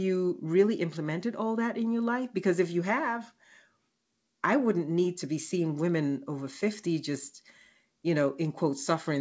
you really implemented all that in your life? Because if you have, I wouldn't need to be seeing women over 50 just, you know, in quotes, suffering